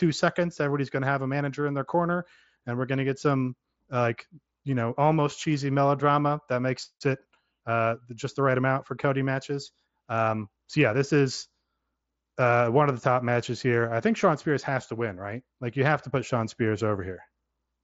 two seconds. Everybody's going to have a manager in their corner, and we're going to get some like you know almost cheesy melodrama that makes it uh, just the right amount for Cody matches. Um, so yeah, this is uh, one of the top matches here. I think Shawn Spears has to win, right? Like you have to put Shawn Spears over here.